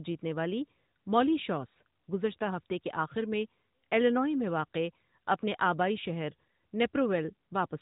جیتنے والی مولی شوس گزشتہ ہفتے کے آخر میں الینوائے میں واقع اپنے آبائی شہر نیپر ویل واپس